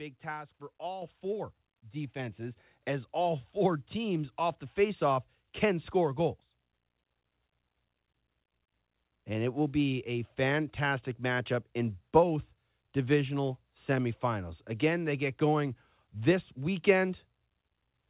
big task for all four defenses as all four teams off the faceoff can score goals. And it will be a fantastic matchup in both divisional semifinals. Again, they get going this weekend.